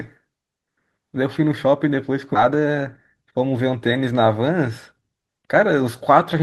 Daí Eu fui no shopping depois com namorada, fomos ver um tênis na Vans. Cara, os quatro